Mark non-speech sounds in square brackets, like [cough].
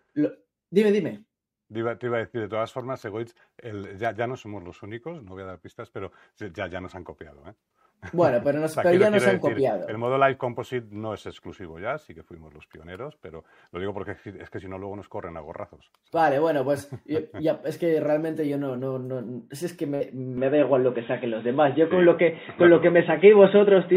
dime, dime. Te iba, a decir, de todas formas, ya, ya, no somos los únicos, no voy a dar pistas, pero ya, ya nos han copiado. ¿eh? Bueno, [laughs] pero, ya nos han copiado. El modo Live Composite no es exclusivo ya, sí que fuimos los pioneros, pero lo digo porque es que si no, luego nos corren a gorrazos. Vale, bueno, pues ya, es que realmente yo no, no, no, es que me, da igual lo que saquen los demás. Yo con lo que con lo que me saqué vosotros,